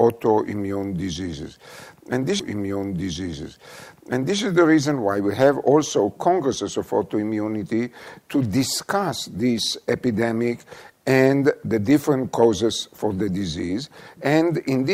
autoimmune diseases. And this is the reason why we have also congresses of autoimmunity to discuss this epidemic and the different causes for the disease. And in